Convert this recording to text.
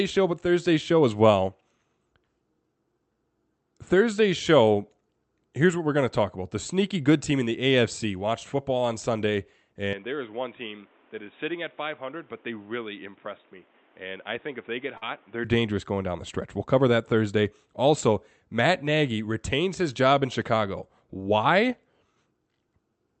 show, but Thursday's show as well. Thursday's show, here's what we're going to talk about. The sneaky good team in the AFC watched football on Sunday, and there is one team that is sitting at 500, but they really impressed me. And I think if they get hot, they're dangerous going down the stretch. We'll cover that Thursday. Also, Matt Nagy retains his job in Chicago. Why?